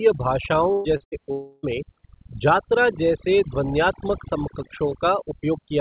भाषाओं जैसे में, जात्रा जैसे ध्वन्यात्मक समकक्षों का उपयोग किया